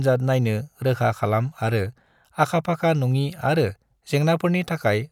आनजाद नायनो रोखा खालाम आरो आखा-फाखा नङि आरो जेंनाफोरफोरनि थाखाय